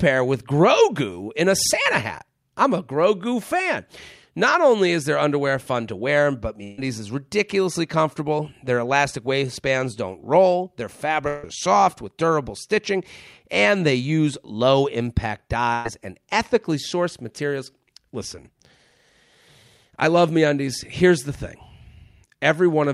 pair with Grogu in a Santa hat. I'm a Grogu fan. Not only is their underwear fun to wear, but MeUndies is ridiculously comfortable. Their elastic waistbands don't roll, their fabrics are soft with durable stitching, and they use low impact dyes and ethically sourced materials. Listen, I love MeUndies. Here's the thing. Every one of